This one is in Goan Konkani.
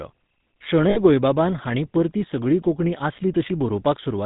शणैं गोंयबाबान हांणी परत सगळी कोंकणी आसली तशी बरोवपाक सुरवात